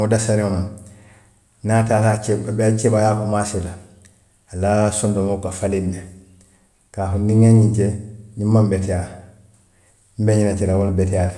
moo dasariŋo loŋ, niŋ a taata a kee a be keebaayaa kumaasee la, a la sondomoo ka faliŋ ne, a ka a fo niŋ n ŋa ñiŋ ke, ñiŋ maŋ beteyaa, n be ñiŋ ne kela wo le beteyaata